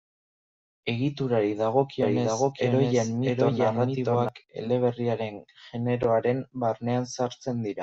Egiturari dagokionez, heroien mito narratiboak, eleberriaren generoaren barnean sartzen dira.